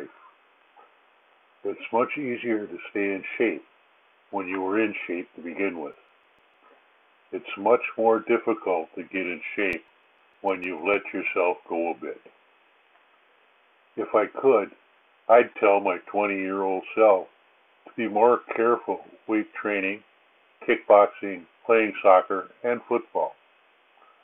It's much easier to stay in shape when you were in shape to begin with. It's much more difficult to get in shape when you've let yourself go a bit. If I could, I'd tell my 20 year old self to be more careful weight training, kickboxing, playing soccer, and football.